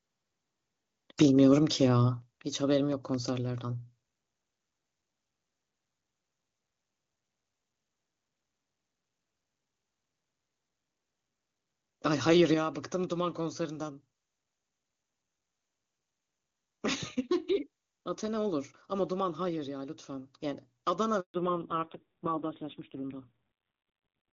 Bilmiyorum ki ya. Hiç haberim yok konserlerden. Ay hayır ya bıktım Duman konserinden. Athena olur ama Duman hayır ya lütfen. Yani Adana Duman artık bağdaşlaşmış durumda.